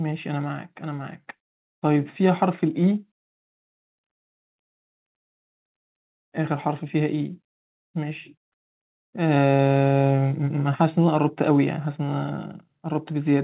ماشي أنا معاك أنا معاك طيب فيها حرف ال E آخر حرف فيها E ماشي أه... أنا حاسس إن أنا قربت قوي يعني حاسس إن أنا قربت بزيادة